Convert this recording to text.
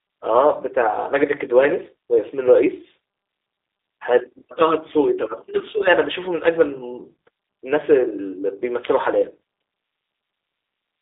اه بتاع ماجد الكدواني وياسمين رئيس حد- طه دسوقي طبعا طه دسوقي انا بشوفه من اجمل الناس اللي بيمثلوا حاليا